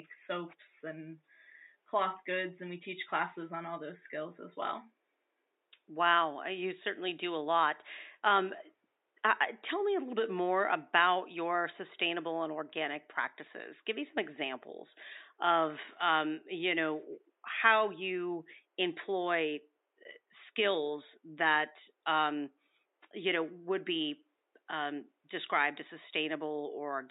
soaps and cloth goods and we teach classes on all those skills as well. Wow, uh, you certainly do a lot. Um, uh, uh, tell me a little bit more about your sustainable and organic practices. Give me some examples of, um, you know, how you employ uh, skills that, um, you know, would be um, described as sustainable or